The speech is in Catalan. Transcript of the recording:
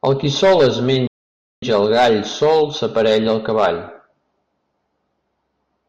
El qui sol es menja el gall sol s'aparella el cavall.